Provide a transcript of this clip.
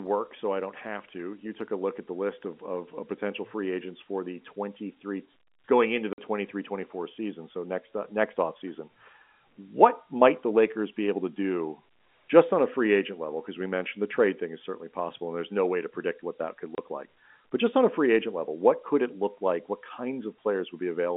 work so I don't have to. You took a look at the list of, of, of potential free agents for the 23 going into the 23 24 season. So next, uh, next off season, what might the Lakers be able to do just on a free agent level? Because we mentioned the trade thing is certainly possible and there's no way to predict what that could look like. But just on a free agent level, what could it look like? What kinds of players would be available